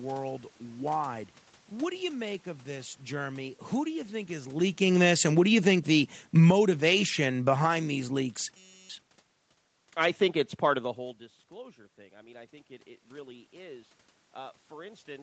worldwide. What do you make of this, Jeremy? Who do you think is leaking this, and what do you think the motivation behind these leaks is? I think it's part of the whole disclosure thing. I mean, I think it, it really is. Uh, for instance,